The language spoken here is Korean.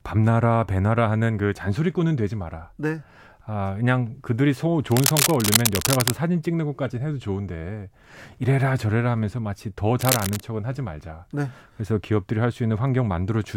밤나라 배나라 하는 그 잔소리꾼은 되지 마라. 네. 아, 그냥 그들이 소, 좋은 성과 올리면 옆에 가서 사진 찍는 것까지는 해도 좋은데 이래라 저래라 하면서 마치 더 잘 아는 척은 하지 말자. 네. 그래서 기업들이 할 수 있는 환경 만들어